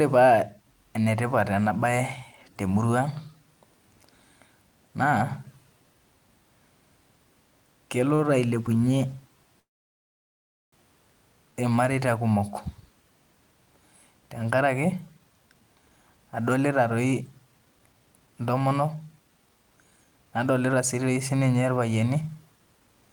pa enetipat enabae temurua na kelo na ailepunye irmareita kumok tenkaraki adolita toi ntomonok nadolita sinche irpayiani